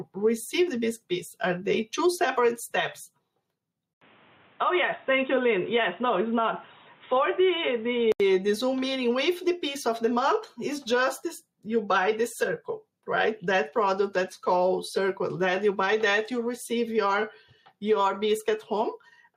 receive the bisque piece? Are they two separate steps? Oh, yes. Thank you, Lynn. Yes, no, it's not. For the, the, the Zoom meeting with the piece of the month, it's just this, you buy the circle, right? That product that's called circle. That you buy that, you receive your your biscuit home.